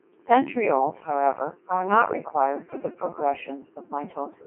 Centrioles however, are not required for the progression of mitosis.